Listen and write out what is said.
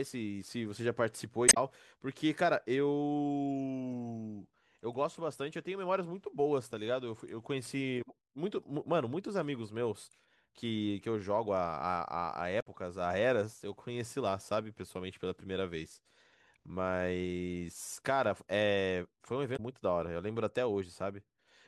e se você já participou tal. Porque, cara, eu. Eu gosto bastante, eu tenho memórias muito boas, tá ligado? Eu, fui- eu conheci muito, mu- mano, muitos amigos meus que, que eu jogo a, a, a épocas, a eras, eu conheci lá, sabe? Pessoalmente pela primeira vez. Mas, cara, é, foi um evento muito da hora. Eu lembro até hoje, sabe?